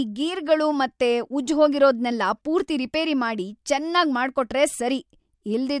ಗೀರ್‌ಗಳು ಮತ್ತೆ ಉಜ್ಜ್‌ಹೋಗಿರೋದ್ನೆಲ್ಲ ಪೂರ್ತಿ ರಿಪೇರಿ ಮಾಡಿ ಚೆನ್ನಾಗ್ ಮಾಡ್ಕೊಟ್ರೇ ಸರಿ, ಇಲ್ದಿದ್ರೆ